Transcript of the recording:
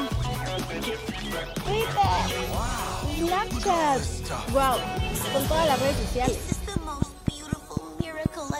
Wow. Snapchat. Wow, con todas las redes sociales.